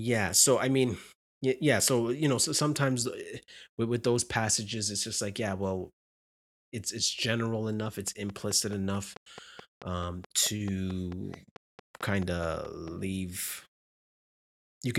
Yeah. So, I mean, yeah. So, you know, so sometimes uh, with, with those passages, it's just like, yeah, well, it's, it's general enough. It's implicit enough um, to kind of leave you